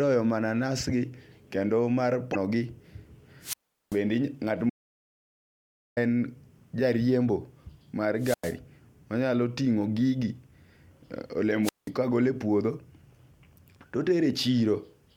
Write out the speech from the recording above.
doyo mananas gi kendo mar pono gi. bende ng'at kaen jariembo mar ,onyalo ting'o gigi olemo kagole puodho totere chiro